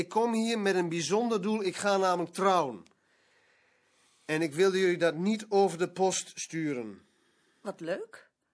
kom hier met een bijzonder doel. Ik ga namelijk trouwen. En ik wilde jullie dat niet over de post sturen. Wat leuk.